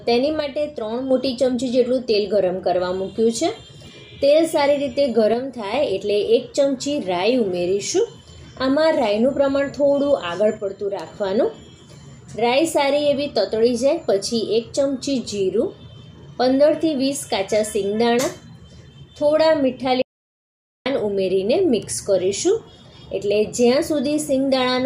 તેની માટે ત્રણ મોટી ચમચી જેટલું તેલ ગરમ કરવા મૂક્યું છે તેલ સારી રીતે ગરમ થાય એટલે એક ચમચી રાઈ ઉમેરીશું આમાં રાઈનું પ્રમાણ થોડું આગળ પડતું રાખવાનું રાઈ સારી એવી તતળી જાય પછી એક ચમચી જીરું પંદરથી વીસ કાચા સિંગદાણા થોડા મીઠા પાન ઉમેરીને મિક્સ કરીશું એટલે જ્યાં સુધી સિંગદાણાનો